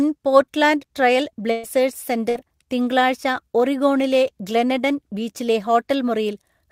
Portland Trail Blazers centre തിങ്കളാഴ്ച ഒറിഗോണിലെ Gleneden ബീച്ചിലെ ഹോട്ടൽ മുറിയിൽ